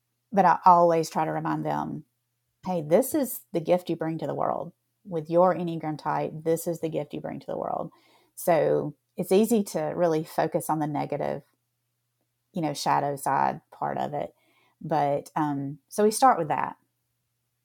But I always try to remind them, hey, this is the gift you bring to the world. With your Enneagram type, this is the gift you bring to the world. So it's easy to really focus on the negative, you know, shadow side part of it. But um, so we start with that.